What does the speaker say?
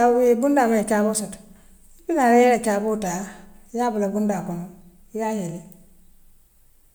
buŋdaa muŋ yee caaboo soto niŋ ikaa yele yee ila caaboo taa yaa bula buŋdaa kono yaa yele.